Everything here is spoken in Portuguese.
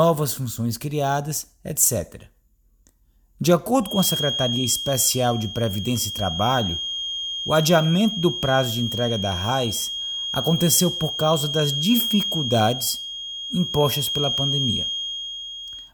novas funções criadas, etc. De acordo com a Secretaria Especial de Previdência e Trabalho, o adiamento do prazo de entrega da RAIS aconteceu por causa das dificuldades impostas pela pandemia.